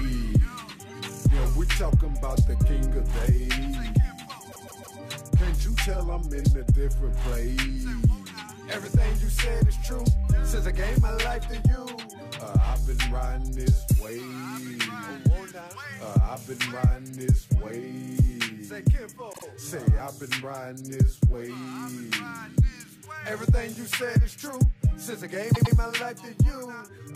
Yeah, we talking about the King of Days. Can't you tell I'm in a different place? Everything you said is true. Since I gave my life to you, uh, I've been riding this wave. Uh, I've been riding this wave. Say, I've been riding this wave. Everything you said is true. Since I gave my life to you,